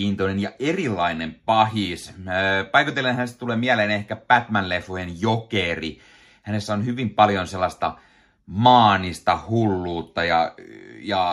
ja erilainen pahis. Paikotellen hänestä tulee mieleen ehkä Batman-leffojen jokeri. Hänessä on hyvin paljon sellaista maanista hulluutta ja, ja